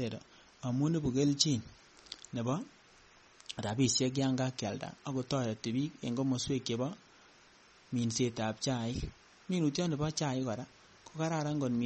amun ibuu kelchin neboo rabishek yaan kakialda akot akotoreti biik en komoswek chebo minsetab chaik, minutioni bo chaik kora, kokararan kot